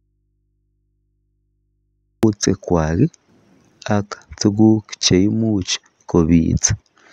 mogutik kwaak iih ak tuguk cheimuch kobiit,